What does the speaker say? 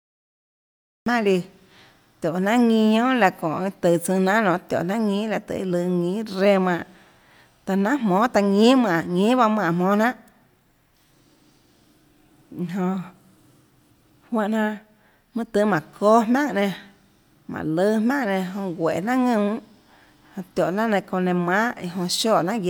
jmaùnhà líã tiónhå jnanà ñinâ ñiónà laå çónhã tøå tsùnâ jnanà tiónhå jnanà ñinâ aã tøhê lùâ ñinhà reã manè taã jnanhà jmónâ taã ñinhà manè ñinhà bahâ manè jmónâ jnanhàiã jonã juánhã jnanàmønâ tøhê mánhå çoâ jmaùnhà nenã mánhå lùâ jmaùnhà nenã jonã guéhå jnanhà ðuúnã jonã tiónhå jnanhà çounã nainhå manhàsioè jnanà